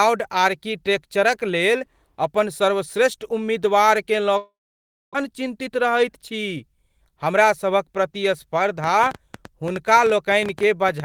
Cloud आर्किटेक्चरक लेल अपन सर्वश्रेष्ठ उम्मीदवारकेँ लऽ सदिखन चिन्तित रहैत छी। हमरा सभक प्रतिस्पर्धा हुनका लोकनिकेँ बझा